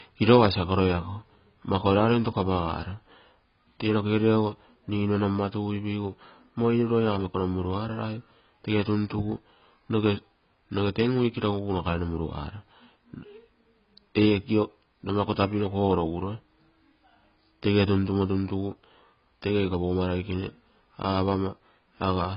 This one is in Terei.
kirogasi ako roi ako mma ako ouraurointoko apagaro tee noke-rego ninue nomma tuigu moiruroi agammo eiko nomu muruara rai. Tege tuntugu noge ten week rogugu nagai mumaro, tee ekio numaku tapeneko roguro, tege tuntugu teege iko pougommo roikere apaguo aga